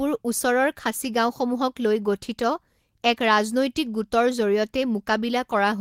ওচৰৰ খাচী গাওঁসমূহক লৈ গঠিত এক ৰাজনৈতিক গোটৰ জৰিয়তে মোকাবিলা কৰা